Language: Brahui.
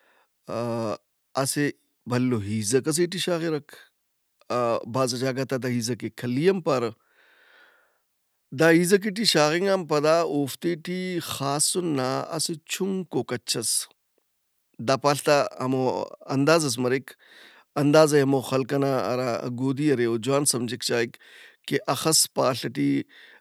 آ- اسہ بھلو ہیزک ئسے ٹی شاغِرک آ- بھازا جاگہ تا تہ ہِیزک ئے کھلی ہم پارہ۔ دا ہیزک ئٹی شاغِنگ ان پدا اوفتے ٹی خاسُن نا اسہ چُھنکو کچ ئس دا پاڷت آ ہمو اندازہس مریک۔ اندازہ ئے ہمو خلق ئنا ہرا گودی مریک او جوان سمجھک چائک۔ کہ ہخس پاڷ ئٹی